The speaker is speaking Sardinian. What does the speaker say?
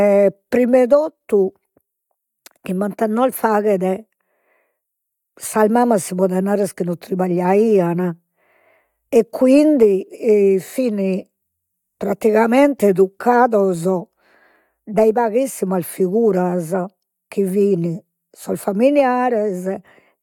prima e totu chimbant'annos faghet sas mamas si podet narrer chi non tribagliaian, e quindi fin praticamente educados dai paghissimas figuras chi fin sos familiares